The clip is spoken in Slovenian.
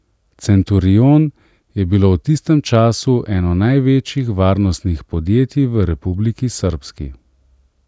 Centurion je bilo v tistem času eno največjih varnostnih podjetij v Republiki Srbski.